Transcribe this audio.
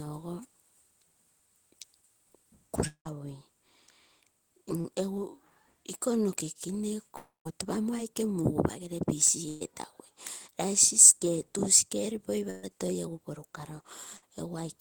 goo kulau ii eguu ikoo noke kenee koguotopamo aike mugupa gere busy etagui, nagai tuu skel poi paroo egu aike